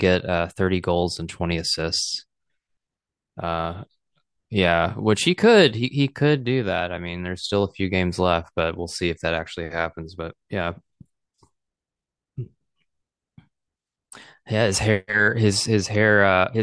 get uh thirty goals and twenty assists. Uh, yeah, which he could. He he could do that. I mean, there's still a few games left, but we'll see if that actually happens. But yeah, yeah his hair his his hair uh his